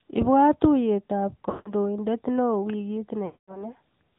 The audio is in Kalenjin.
Ibwat tuiyetap kandoindet neoo wikit